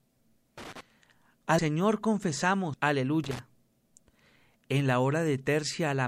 Al Señor confesamos, aleluya. En la hora de tercia a la